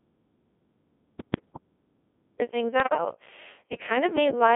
things out. It kind of made life